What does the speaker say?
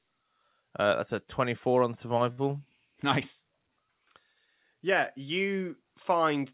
that's a twenty-four on survival. Nice. Yeah, you find